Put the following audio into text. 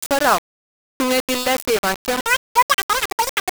राव, तुवें दिल्ल्या सेवांचें मोल योग्य आसतलें हाची पयलीं खात्री